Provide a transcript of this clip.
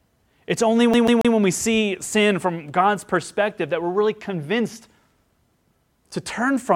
It's only when we see sin from God's perspective that we're really convinced to turn from